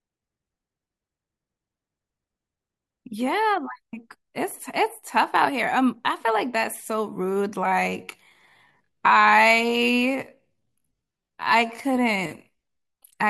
Yeah, like it's it's tough out here. Um, I feel like that's so rude. Like I I couldn't I